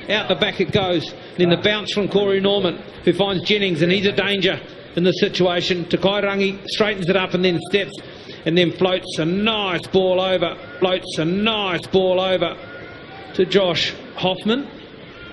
Out the back it goes. and In the bounce from Corey Norman, who finds Jennings, and he's a danger in the situation. Takairangi straightens it up and then steps and then floats a nice ball over to Josh Hoffman.